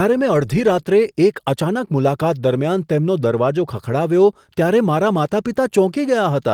જ્યારે મેં અડધી રાત્રે એક અચાનક મુલાકાત દરમિયાન તેમનો દરવાજો ખખડાવ્યો, ત્યારે મારા માતા પિતા ચોંકી ગયા હતા.